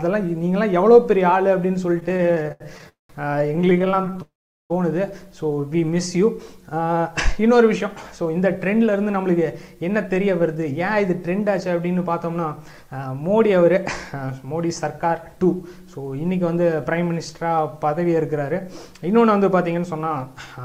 அதெல்லாம் நீங்களாம் எவ்வளோ பெரிய ஆள் அப்படின்னு சொல்லிட்டு எங்களுக்கெல்லாம் தோணுது ஸோ வி மிஸ் யூ இன்னொரு விஷயம் ஸோ இந்த ட்ரெண்ட்லேருந்து நம்மளுக்கு என்ன தெரிய வருது ஏன் இது ட்ரெண்ட் ஆச்சு அப்படின்னு பார்த்தோம்னா மோடி அவர் மோடி சர்க்கார் டூ ஸோ இன்றைக்கி வந்து ப்ரைம் மினிஸ்டராக பதவி இருக்கிறாரு இன்னொன்று வந்து பார்த்திங்கன்னு சொன்னால்